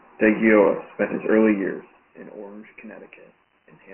DeGioia spent his early years in Orange, Connecticut, and Hanford,